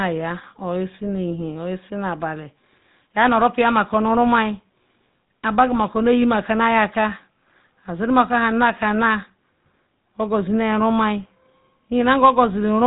neya nusisi ma na bali yasico nurupiena rumin abaga nayin aket adaziri bien na kana ya gozi rumin ihinu ogozile ru